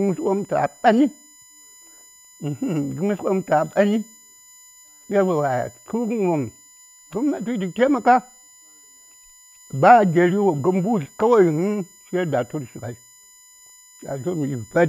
guŋsə wopm ta ɓani yauwa guŋsə wopn ta riga tə ɓani yauwa suŋən wopm gobnati tə taimaka ba gyeri wo gəm mbu: kawai həŋ sai da:turshi ŋai yatlən mi vati